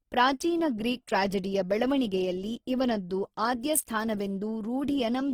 ಪ್ರಾಚೀನ ಗ್ರೀಕ್ ಟ್ರ್ಯಾಜಡಿಯ ಬೆಳೆವಣಿಗೆಯಲ್ಲಿ ಇವನದ್ದು ಆದ್ಯಸ್ಥಾನವೆಂದೂ ರೂಢಿಯ